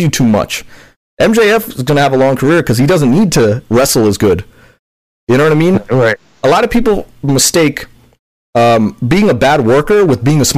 you too much. MJF is going to have a long career because he doesn't need to wrestle as good. You know what I mean? Right. A lot of people mistake um, being a bad worker with being a